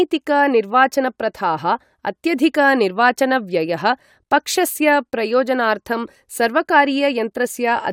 अनैतिक निर्वाचनप्रथाः, अत्यधिक निर्वाचनव्ययः, पक्षस्य प्रयोजनार्थं सर्वकारीययन्त्रस्य